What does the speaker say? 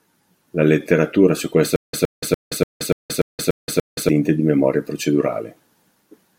La letteratura su questo distinte di memoria procedurale.